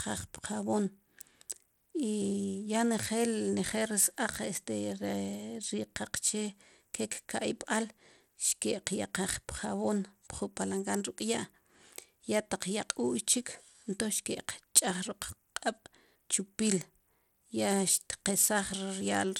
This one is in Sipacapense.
yaqaj pjaboon i ya nejel nejel ri s-aaq este ri qaqche ke kka'yb'aal xkeqyaqaj pjabon pju palangan ruk' ya' ya taq ya q'uy chik entons xke'q ch'aj ruk' qq'ab' chu piil ya xtqqesaj ri rya'l